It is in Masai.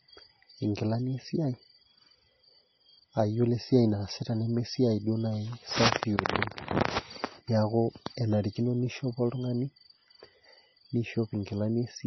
inkilani esiai ayiolo esiai naasita neme esiai duo naaji safi oleng niaku enarikino nishopo oltung'ani nishopo inkilani esiai